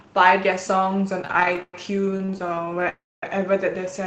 buy their songs on iTunes or wherever that they're